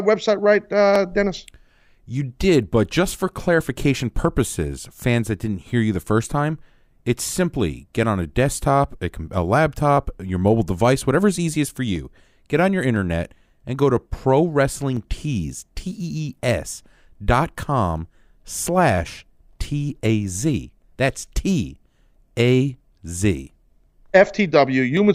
website right, uh, Dennis? You did, but just for clarification purposes, fans that didn't hear you the first time, it's simply get on a desktop, a, a laptop, your mobile device, whatever's easiest for you. Get on your internet and go to Pro Wrestling Tees, T E E S, dot com slash T A Z. That's T A Z. FTW, Human